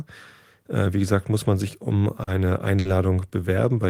Äh, wie gesagt, muss man sich um eine Einladung bewerben bei